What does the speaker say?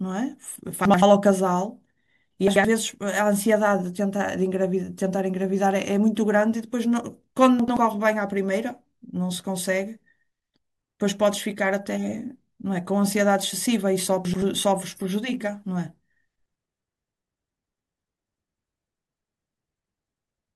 não é? F- Faz mal ao casal. E às vezes a ansiedade de tentar, de engravidar, de tentar engravidar é, é muito grande e depois, não- quando não corre bem à primeira, não se consegue, depois podes ficar até, não é, com ansiedade excessiva e só, preju- só vos prejudica, não é?